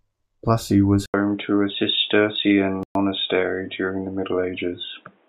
Plasy was home to a Cistercian monastery during the Middle Ages.